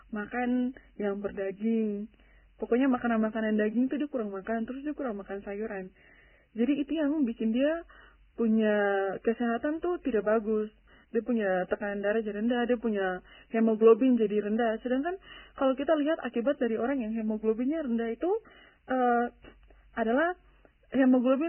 makan yang berdaging pokoknya makanan makanan daging itu de kurang makan trus de kurang makan sayuran jadi itu yang bikin dia punya kesehatan tuh tidak bagus de punya tekanan darah rendah de punya hemoglobin jadi rendah sedangkan kalo kita lihat akibat dari orang yang de punya hemoglobin rendah itu adalah hemoglobin